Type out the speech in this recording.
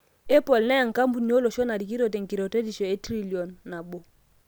Apple na enkamuni olosho narikito tenkirotetisho e trillion $1